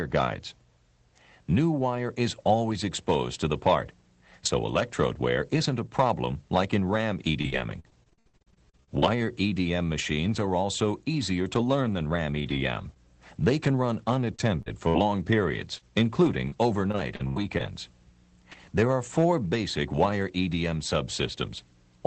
guides. New wire is always exposed to the part, so electrode wear isn't a problem like in RAM EDMing. Wire EDM machines are also easier to learn than RAM EDM. They can run unattended for long periods, including overnight and weekends. There are four basic wire EDM subsystems,